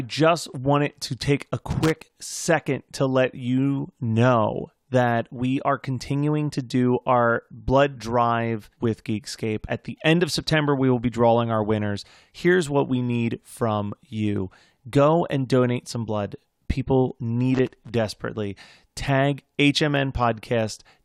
just wanted to take a quick second to let you know that we are continuing to do our blood drive with Geekscape. At the end of September, we will be drawing our winners. Here's what we need from you go and donate some blood. People need it desperately tag HMN podcast,